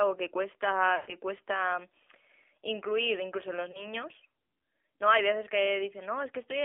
algo que cuesta, que cuesta incluir incluso en los niños. No, hay veces que dicen, no, es que estoy